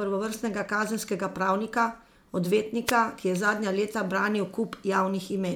prvovrstnega kazenskega pravnika, odvetnika, ki je zadnja leta branil kup javnih imen.